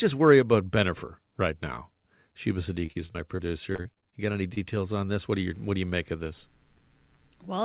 just worry about Bennifer right now. Sheba Siddiqui is my producer. You got any details on this? What do you What do you make of this? Well,